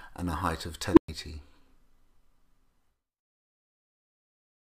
and a height of 1080.